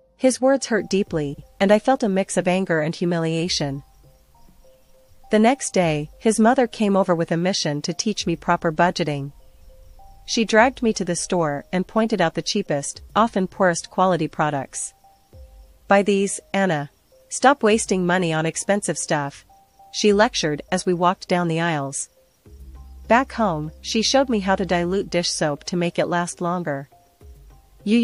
His words hurt deeply, and I felt a mix of anger and humiliation. The next day, his mother came over with a mission to teach me proper budgeting. She dragged me to the store and pointed out the cheapest, often poorest quality products. Buy these, Anna, Stop wasting money on expensive stuff. She lectured as we walked down the aisles. Back home, she showed me how to dilute dish soap to make it last longer. You